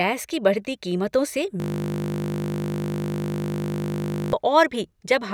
gas की बढ़ती कीमतों से और भी जब